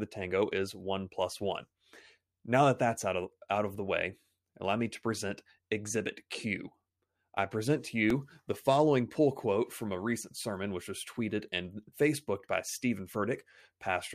the tango is 1 plus 1. Now that that's out of, out of the way, allow me to present Exhibit Q I present to you the following pull quote from a recent sermon, which was tweeted and Facebooked by Steven Furtick, pastor